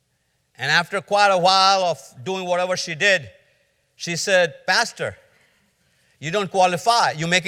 and after quite a while of doing whatever she did, she said, Pastor, you don't qualify. You're making